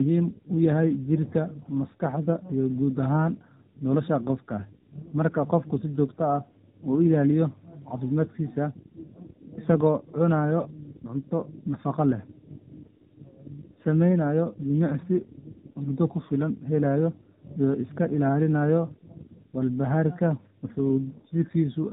muhiim u yahay jirka, maskaxda, iyo guud ahaan nolosha qofka. Marka qofku si joogto ah u ilaaliyo caafimaadkiisa isagoo cunaya cunto nafaqo leh, samaynaya jimicsi, hurda ku filan hela, iyo iska ilaalinaya walbahaarka wuxuu jidhkiisu